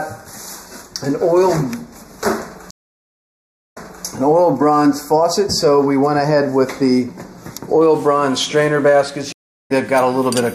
an oil an oil bronze faucet, so we went ahead with the oil bronze strainer baskets. they've got a little bit of